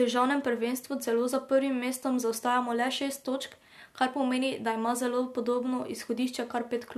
državnem prvenstvu celo za prvim mestom zaostajamo le šest točk, kar pomeni, da ima zelo podobno izhodišče kar pet